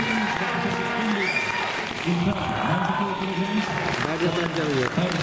Nadia Manjariya. And